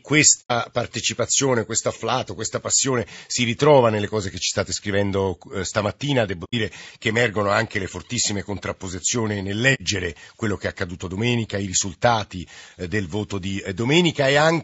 questa partecipazione, questo afflato, questa passione si ritrova nelle cose che ci state scrivendo eh, stamattina. Devo dire che emergono anche le fortissime contrapposizioni nel leggere quello che è accaduto domenica, i risultati eh, del voto di eh, domenica e